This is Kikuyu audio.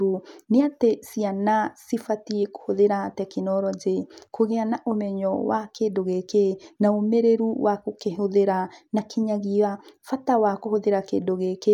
nĩ atĩ, ciana ci batie kũhũthĩra gĩtekinonjĩ kũgĩa na ũmenyo wa kĩndũ gĩkĩ na ũmĩrĩru wa gũkĩhũthĩra na kĩnyagia bata wa kũhũthĩra kindũ gĩkĩĩ